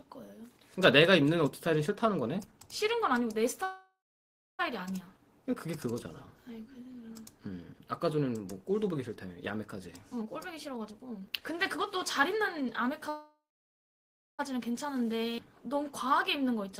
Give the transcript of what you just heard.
거예요. 그러니까 내가 입는 옷 스타일이 싫다는 거네. 싫은 건 아니고 내 스타일이 아니야. 그게 그거잖아. 아이 그래. 음, 아까 전에는 뭐 꼴도 보기 싫다며 야매까지. 어, 꼴보기 싫어가지고. 근데 그것도 잘 입는 아메카지는 괜찮은데 너무 과하게 입는 거 있잖아.